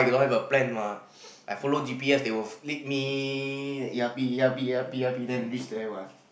cannot have a plan mah I follow G_P_S they will lead me the E_R_P E_R_P E_R_P E_R_P then reach there mah